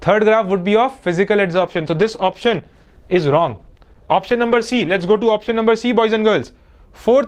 third graph would be of physical adsorption so this option is wrong option number c let's go to option number c boys and girls fourth